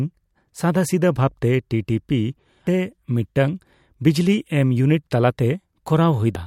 ᱥᱟᱫᱟᱥᱤᱫᱟᱹ ᱵᱷᱟᱵᱛᱮ ᱴᱤᱴᱤᱯᱤ/ᱟᱭᱯᱤ ᱛᱮ ᱢᱤᱫᱛᱟᱝ ᱵᱤᱡᱞᱤ ᱮᱢ ᱤᱭᱩᱱᱤᱴ ᱛᱟᱞᱟᱛᱮ ᱠᱚᱨᱟᱣ ᱦᱩᱭ ᱫᱟᱲᱮᱭᱟᱜᱼᱟ